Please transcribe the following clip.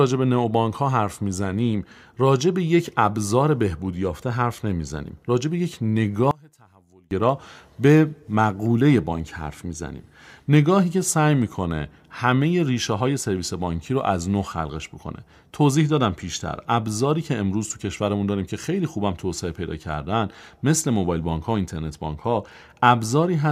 راجع به نئوبانک ها حرف میزنیم راجع به یک ابزار بهبودی یافته حرف نمیزنیم راجع به یک نگاه تحولگرا به مقوله بانک حرف میزنیم نگاهی که سعی میکنه همه ریشه های سرویس بانکی رو از نو خلقش بکنه توضیح دادم پیشتر ابزاری که امروز تو کشورمون داریم که خیلی خوبم توسعه پیدا کردن مثل موبایل بانک ها اینترنت بانک ها ابزاری